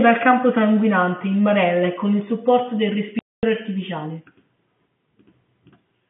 dal campo sanguinante, in barella e con il supporto del respiratore artificiale.